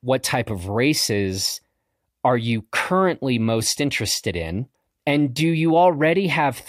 what type of races are you currently most interested in? And do you already have